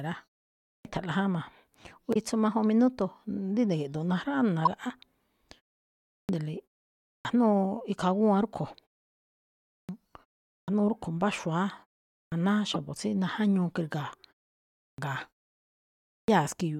rá, e̱tha̱nlaꞌ jáma̱ witsu majun minuto, dí ni̱gi̱ꞌdu̱u̱n najráꞌán ne̱ nagaꞌá, ándale, ma̱ga̱jnúu ikhaa gúwan rúkho̱, ma̱ga̱jnúu rúꞌkho̱ mbá xu̱wa̱á m̱janáá xa̱bo̱ najáñuu kri̱ga̱a̱, ma̱ga̱a̱n, mbayáa ski̱yu̱u̱ꞌ